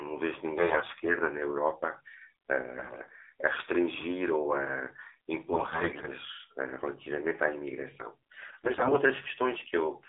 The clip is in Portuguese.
Não vejo ninguém à esquerda na Europa eh, a restringir ou a impor regras eh, relativamente à imigração. Mas há outras questões que, eu, que,